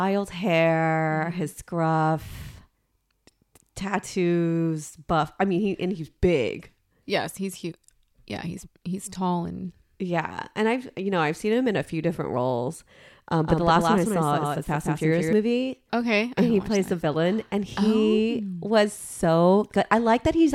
wild hair, his scruff, tattoos, buff. I mean, he and he's big. Yes, he's huge. Yeah, he's he's tall and yeah. And I've you know I've seen him in a few different roles, um, but the last one I saw is the Fast and Furious movie. Okay, and he plays the villain, and he oh. was so good. I like that he's